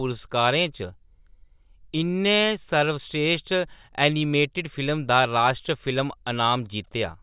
पुरस्कारें च, इʼन्नै सर्वश्रेश्ठ एनिमेटेड फिल्म दा राश्ट्री फिल्म अनाम जित्तेआ।